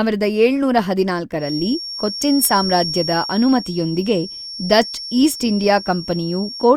೧೭೧೪ರಲ್ಲಿ ಕೊಚ್ಚಿನ್ ಸಾಮ್ರಾಜ್ಯದ ಅನುಮತಿಯೊಂದಿಗೆ Dutch East India ಕಂಪನಿಯು